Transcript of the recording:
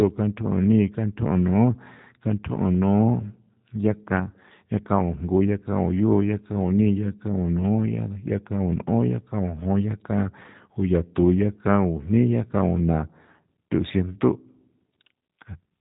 kanthjon ni, kanthjon nu, kanthjon nu, yakan, yakan jngu, yakan yu, yakan ni, yakan nu, yakan n'on, yakan jon, yakan yatu, yakan jni, yakan na, thu sientho'.